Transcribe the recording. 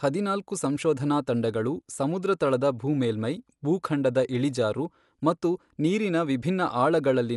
ಹದಿನಾಲ್ಕು ಸಂಶೋಧನಾ ತಂಡಗಳು ಸಮುದ್ರ ತಳದ ಭೂಮೇಲ್ಮೈ, ಭೂಖಂಡದ ಇಳಿಜಾರು ಮತ್ತು ನೀರಿನ ವಿಭಿನ್ನ ಆಳಗಳಲ್ಲಿನ